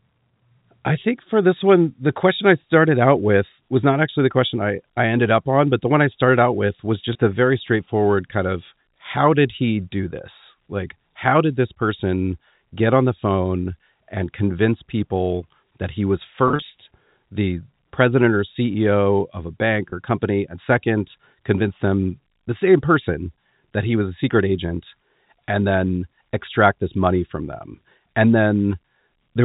I think for this one, the question I started out with was not actually the question I, I ended up on, but the one I started out with was just a very straightforward kind of how did he do this? Like, how did this person get on the phone and convince people that he was first the president or CEO of a bank or company, and second, convince them, the same person, that he was a secret agent, and then extract this money from them? And then there